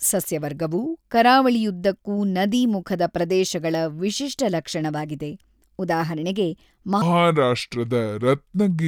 ಸಸ್ಯವರ್ಗವು ಕರಾವಳಿಯುದ್ದಕ್ಕೂ ನದೀಮುಖದ ಪ್ರದೇಶಗಳ ವಿಶಿಷ್ಟ ಲಕ್ಷಣವಾಗಿದೆ, ಉದಾಹರಣೆಗೆ, ಮಹಾರಾಷ್ಟ್ರದ